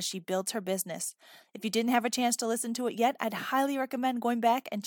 she builds her business. If you didn't have a chance to listen to it yet, I'd highly recommend going back and